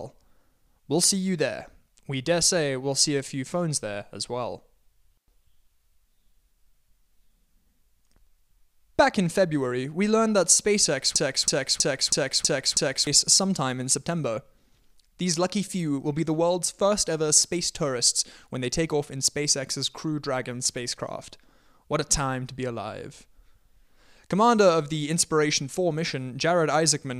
We'll see you there. We dare say we'll see a few phones there as well. Back in February, we learned that SpaceX space sometime in September. These lucky few will be the world's first ever space tourists when they take off in SpaceX's Crew Dragon spacecraft. What a time to be alive. Commander of the Inspiration 4 mission, Jared Isaacman,